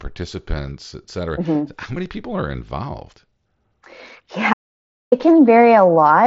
participants, et cetera. Mm-hmm. How many people are involved? Yeah, it can vary a lot.